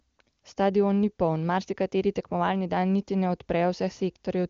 Stadion ni poln, marsikateri tekmovalni dan niti ne odprejo vseh sektorjev